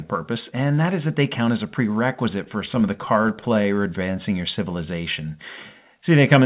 purpose, and that is that they count as a prerequisite for some of the card play or advancing your civilization. See, they come